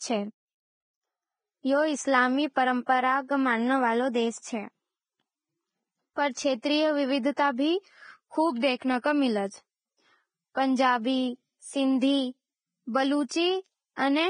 छे। ई इस्लामी परंपरावां सै गहरी जुड़ेली है, पर क्षेत्रीय विविधता भी खूब देखण ने मिले। पंजाबी, सिंधी, बलूची अने